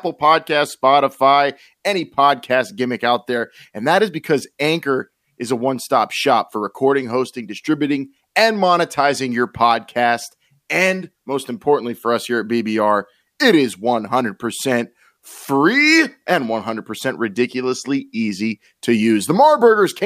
Podcast, Spotify, any podcast gimmick out there, and that is because Anchor is a one-stop shop for recording, hosting, distributing, and monetizing your podcast and most importantly for us here at BBR, it is 100% free and 100% ridiculously easy to use. The Marburgers